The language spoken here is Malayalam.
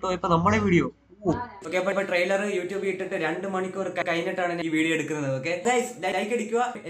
നമ്മളെ വീഡിയോ ഓക്കെ അപ്പൊ ട്രെയിലർ യൂട്യൂബിൽ ഇട്ടിട്ട് രണ്ട് മണിക്കൂർ കഴിഞ്ഞിട്ടാണ് ഈ വീഡിയോ എടുക്കുന്നത് ഓക്കെ ലൈക്ക് അടിക്കുക